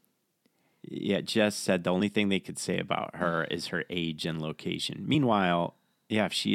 Yeah, Jess said the only thing they could say about her is her age and location. Meanwhile, yeah, if she